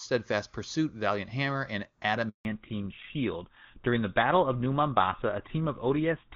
Steadfast Pursuit, Valiant Hammer, and Adamantine Shield. During the Battle of New Mombasa, a team of ODSTs